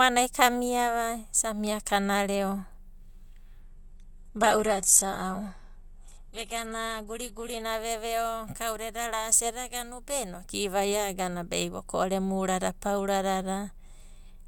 Rumanai kamiava, isa mia kanareo ba'unada isa au vegana guriguri na veve'o kauda eda ra'asi iagana be ai voko'ore emu urada pauradada